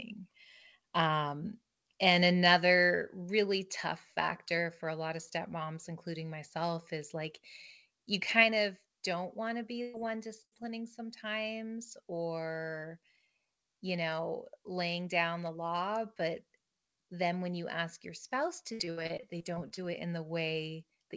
Um, and another really tough factor for a lot of stepmoms, including myself, is like you kind of don't want to be the one disciplining sometimes or, you know, laying down the law. But then when you ask your spouse to do it, they don't do it in the way that